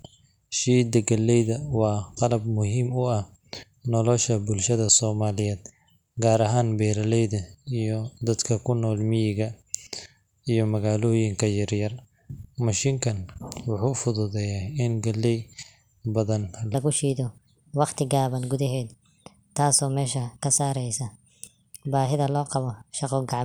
shiidda galleyda waa qalab muhiim u ah nolosha bulshada Soomaaliyeed, gaar ahaan beeraleyda iyo dadka ku nool miyiga iyo magaalooyinka yaryar. Mashiinkan wuxuu fududeeyaa in galley badan lagu shiido waqti gaaban gudaheed, taasoo meesha ka saaraysa baahida loo qabo shaqo